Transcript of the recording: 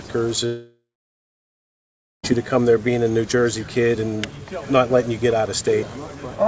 Rutgers you to come there being a New Jersey kid and not letting you get out of state?